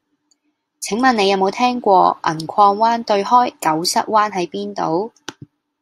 請問你有無聽過銀礦灣對開狗虱灣喺邊度